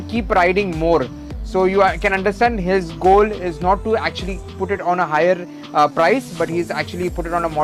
keep riding more so you can understand his goal is not to actually put it on a higher uh, price but he's actually put it on a